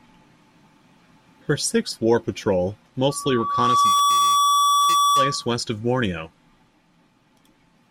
Her sixth war patrol, mostly reconnaissance duty, took place west of Borneo.